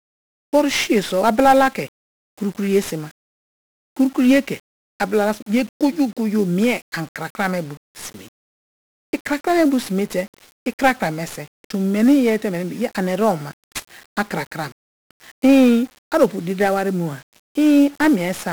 gboru siye so abilala kru kru ye sima, krukru ye ke abilala simi ye goye-goye mie ani krakra nae bo sime krakra me bo sime te i krakra me se tomi meni iyeri te meni be-e ani erebo ma akrakram ii a opu diri dawa wari mu a mie sme-a